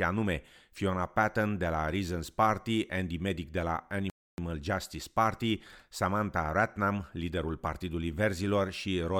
anume Fiona Patton de la Reasons Party, Andy Medic de la Animal Justice Party, Samantha Ratnam, liderul Partidului Verzilor și Rod